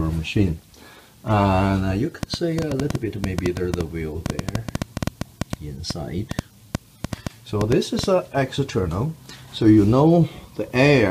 machine. And uh, you can see a little bit, maybe there's a wheel there inside. So this is uh, external. So you know the air